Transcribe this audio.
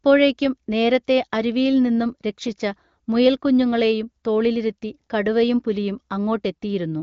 അപ്പോഴേക്കും നേരത്തേ അരുവിയിൽ നിന്നും രക്ഷിച്ച മുയൽക്കുഞ്ഞുങ്ങളേയും തോളിലിരുത്തി കടുവയും പുലിയും അങ്ങോട്ടെത്തിയിരുന്നു